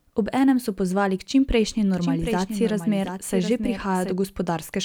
Obenem so pozvali k čimprejšnji normalizaciji razmer ,saj že prihaja do gospodarske